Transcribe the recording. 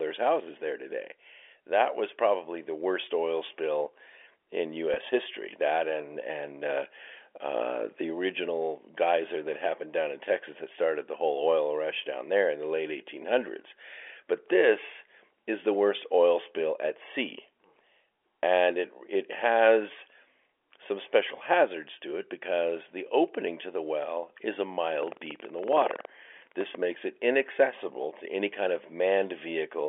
there's houses there today. That was probably the worst oil spill in U.S. history. That and and uh, uh, the original geyser that happened down in Texas that started the whole oil rush down there in the late 1800s. But this is the worst oil spill at sea, and it it has some special hazards to it because the opening to the well is a mile deep in the water. This makes it inaccessible to any kind of manned vehicle